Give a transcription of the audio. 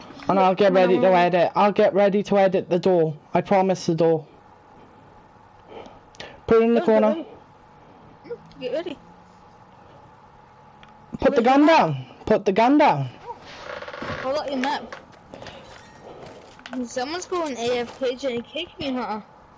and I'll get ready to edit. I'll get ready to edit the door. I promise the door. Put it in the oh, corner. Get ready. Put the gun down. Put the gun down. How about your map? Someone's going AFK and kick me, huh?